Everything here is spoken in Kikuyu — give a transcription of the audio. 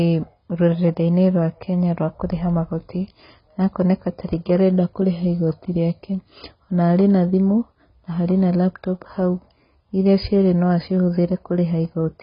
rũrenda-inĩ rwa Kenya rwa kũrĩha magoti. Na akoneka tarĩngĩ arenda kũrĩha igoti rĩake, ona arĩ na thimũ na harĩ na laptop hau, irĩa cierĩ no acihũthĩre kũrĩha igoti